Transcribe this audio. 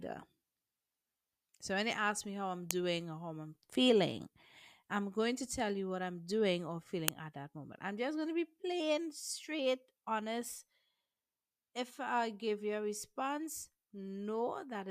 So when they ask me how I'm doing or how I'm feeling, I'm going to tell you what I'm doing or feeling at that moment. I'm just going to be plain, straight, honest. If I give you a response, no, that